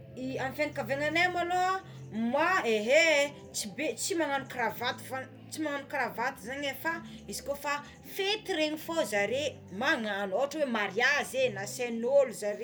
amigny fianakaviananay maloha moi eehéhé tsy be tsy magnagno kravaty fa tsy magnagno kravaty zagny é fa izy ko fa fety regny fo zaré magnagno ohatra oé mariazy é nasaign'olo